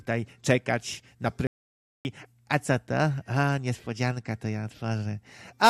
tutaj czekać na prezenciki. A co to? A, niespodzianka to ja otworzę. A,